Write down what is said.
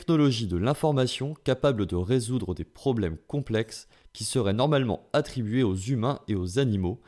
technologie de l'information capable de résoudre des problèmes complexes qui seraient normalement attribués aux humains et aux animaux,